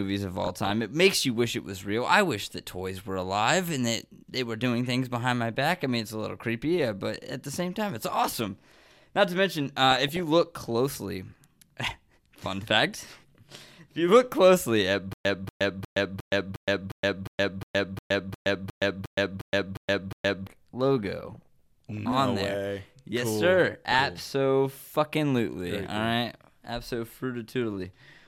movies of all time. It makes you wish it was real. I wish that toys were alive and that they were doing things behind my back. I mean, it's a little creepy, yeah, but at the same time, it's awesome. Not to mention, uh, if you look closely, fun fact, if you look closely at logo no on there. Way. Yes, cool. sir. Cool. Abso fucking lutely. All right. Abso fruititudely